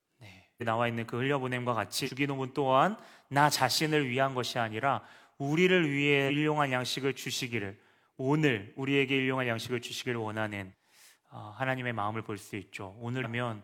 네. 나와 있는 그 흘려보냄과 같이 주기도문 또한 나 자신을 위한 것이 아니라 우리를 위해서 일용할 양식을 주시기를 오늘 우리에게 일용할 양식을 주시기를 원하는 어, 하나님의 마음을 볼 수 있죠. 오늘이라 하면